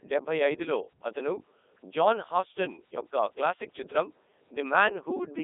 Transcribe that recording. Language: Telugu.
డబ్బై ఐదులో, అతను జాన్ హాస్టన్ యొక్క క్లాసిక్ చిత్రం the man who would B